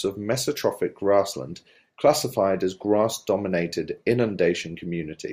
of mesotrophic grassland classified as grass-dominated inundation communities.